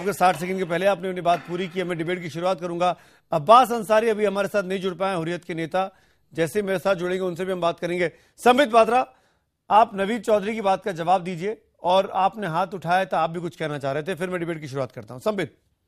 आपके 60 सेकंड के पहले आपने उन्हें बात पूरी की मैं डिबेट की शुरुआत करूंगा अब्बास अंसारी अभी हमारे साथ नहीं जुड़ पाए हुरियत के नेता जैसे मेरे साथ जुड़ेंगे उनसे भी हम बात करेंगे संबित पात्रा आप नवीद चौधरी की बात का जवाब दीजिए और आपने हाथ उठाया था आप भी कुछ कहना चाह रहे थे फिर मैं डिबेट की शुरुआत करता हूं संबित